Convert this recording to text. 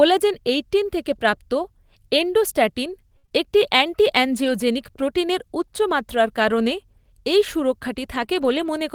collagen eighteen থেকে প্রাপ্ত endostatin, একটি অ্যান্টি অ্যাঞ্জিওজেনিক প্রোটিনের উচ্চ মাত্রার কারণে এই সুরক্ষাটি থাকে বলে মনে